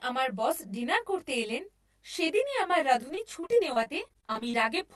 আমার boss dinner করতে এলেন সেদিনই আমার রাঁধুনি ছুটি নেওয়াতে আমি রাগে